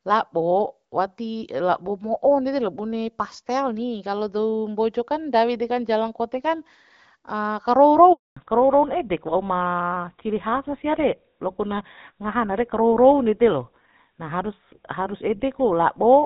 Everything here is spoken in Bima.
labo wati labo mo'o ndede lo bune pastel ni kalo dou mbojo kan ndawi dekan jalangkote kan karou rouna karou roun edek wa'u ma ciri has na sia re loakuna ngaha na re karou rou nede lo na harus harus ede ku lab'o